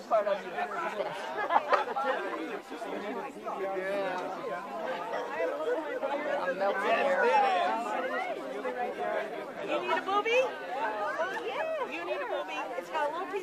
part of your mustache. yeah. I'm melting here. You need a boobie? little piece